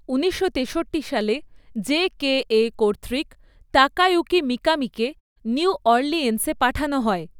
উনিশশো তেষট্টি সালে, জেকেএ কর্তৃক তাকায়ুকি মিকামিকে নিউ অরলিয়েন্সে পাঠানো হয়।